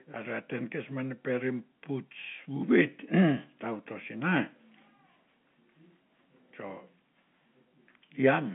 a ra ten kes ma neperim pots vuvet ta voto se nga, so ian